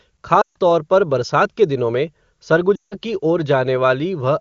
खासतौर पर बरसात के दिनों में, सरगुजा की ओर जाने वाली, वह